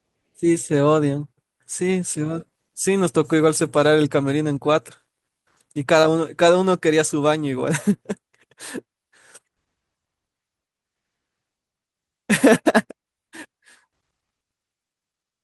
Sí, se odian. Sí, se odian. Sí, nos tocó igual separar el camerino en cuatro. Y cada uno, cada uno quería su baño igual.